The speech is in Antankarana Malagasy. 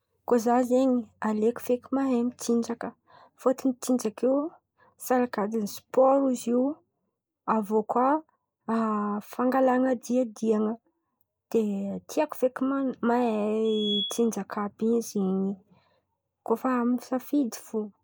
Koa za zen̈y aleoko feky mahay mitsinjaka. Fôtony tsinjaka io:salakady spôro izio, avô kà fangalan̈a diandian̈a. De tia foko feky man- mahay tsinjaka àby in̈y zen̈y, koa samy safidy fo.